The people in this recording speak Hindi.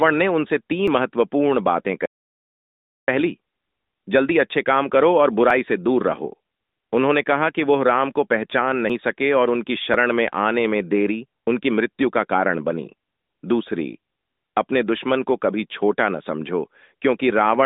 ने उनसे तीन महत्वपूर्ण बातें पहली जल्दी अच्छे काम करो और बुराई से दूर रहो उन्होंने कहा कि वह राम को पहचान नहीं सके और उनकी शरण में आने में देरी उनकी मृत्यु का कारण बनी दूसरी अपने दुश्मन को कभी छोटा न समझो क्योंकि रावण